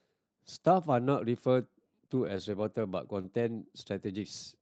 staff are not referred to as reporter but content strategists